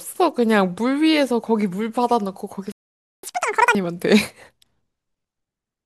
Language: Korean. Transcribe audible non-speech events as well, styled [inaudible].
없어. 그냥 물 위에서 거기 물 받아놓고 거기서 10분 동안 걸어 다니면 돼. [laughs]